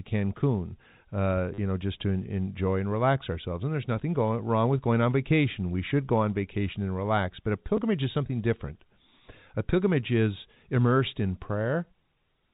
Cancun uh, you know, just to enjoy and relax ourselves. And there's nothing going wrong with going on vacation. We should go on vacation and relax. But a pilgrimage is something different. A pilgrimage is immersed in prayer